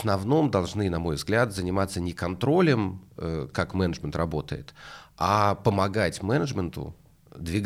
основном должны, на мой взгляд, заниматься не контролем, э, как менеджмент работает, а помогать менеджменту двигаться